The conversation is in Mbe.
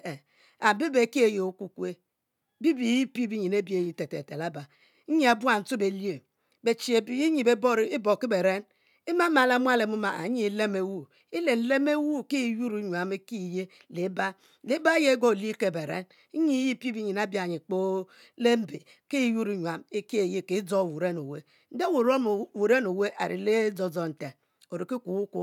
eh and be beh ke yi okukue yi ye pie binyin abie nyi te te te labi nyi ebuan tue belie, bechi ebeyi e'bon ki beren, e'mama le mual e'mom a’ a nyi e'lemo wu e'lem lem e'wu ki yur e'yuam le wuye, li baye eguo lie e'ka bererem nyi ye e'pie kpo le mbe, ki yur nyuam ki dzo wuren oweh nde wuren eweh ari ki dzo dzo nten oriki kuo e'kuo